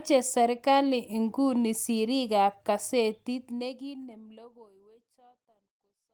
mache serigali inguni sirik ap kasetit negiinem logoiywek chatong kosam